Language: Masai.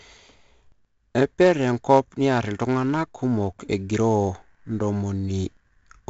Epere enkop niar iltunganak kumok ogiroo